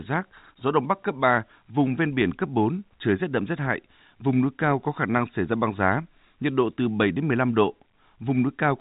rác, gió Đông Bắc cấp 3, vùng ven biển cấp 4, trời rét đậm rét hại, vùng núi cao có khả năng xảy ra băng giá, nhiệt độ từ 7 đến 15 độ, vùng núi cao có